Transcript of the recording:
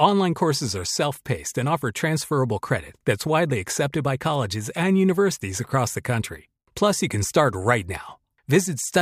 online courses are self paced and offer transferable credit that's widely accepted by colleges and universities across the country. Plus, you can start right now. Visit